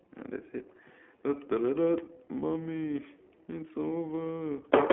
that's it mummy it's over